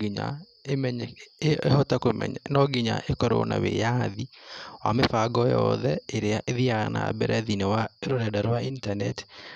nonginya ĩhote kũmenya nonginya ĩkorwo na wĩyathi wa mĩbango yothe ĩrĩa ĩthiaga na mbere thĩinĩ wa rũrenda rwa internet,